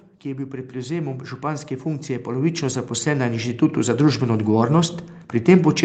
ki je bil pred prevzemom županske funkcije polovično zaposlen na Inštitutu za družbeno odgovornost, pri tem